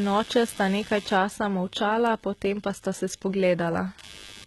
in oče sta nekaj časa molčala, potem pa sta se spogledala.